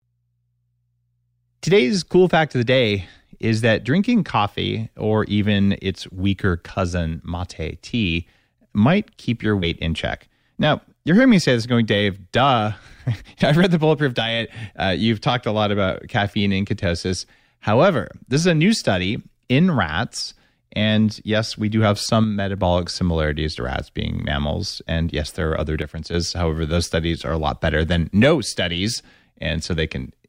Today's cool fact of the day is that drinking coffee or even its weaker cousin, mate tea, might keep your weight in check. Now, you're hearing me say this going, Dave, duh. I've read the Bulletproof Diet. Uh, you've talked a lot about caffeine and ketosis. However, this is a new study in rats and yes, we do have some metabolic similarities to rats being mammals. And yes, there are other differences. However, those studies are a lot better than no studies. And so they can